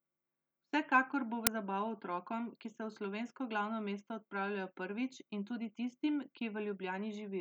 Vsekakor bo v zabavo otrokom, ki se v slovensko glavno mesto odpravljajo prvič, in tudi tistim, ki v Ljubljani živijo.